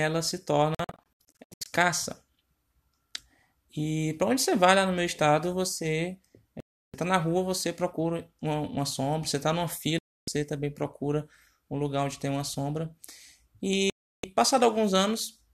ela se torna escassa. E para onde você vai lá no meu estado, você está na rua, você procura uma, uma sombra. Você está numa fila, você também procura um lugar onde tem uma sombra. E passado alguns anos,